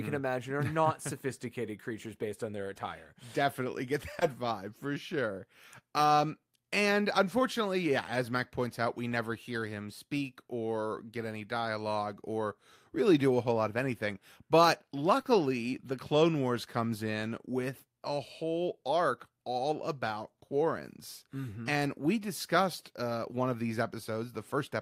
can mm-hmm. imagine are not sophisticated creatures based on their attire. Definitely get that vibe for sure. Um, and unfortunately, yeah, as Mac points out, we never hear him speak or get any dialogue or really do a whole lot of anything. But luckily, the Clone Wars comes in with a whole arc all about Quarrens. Mm-hmm. And we discussed uh, one of these episodes, the first